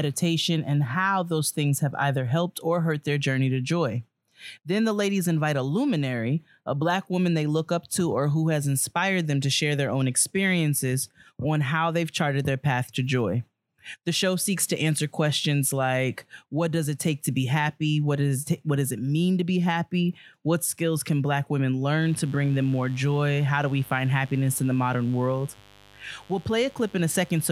meditation and how those those things have either helped or hurt their journey to joy. Then the ladies invite a luminary, a black woman they look up to or who has inspired them to share their own experiences on how they've charted their path to joy. The show seeks to answer questions like what does it take to be happy? What, is t- what does it mean to be happy? What skills can black women learn to bring them more joy? How do we find happiness in the modern world? We'll play a clip in a second so